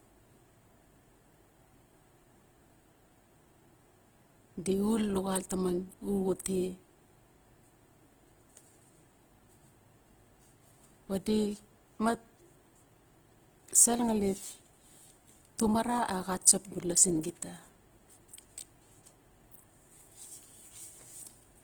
di ul luxal taman xuxute xadi mat sel ngali tumasra a xacep bula sin gita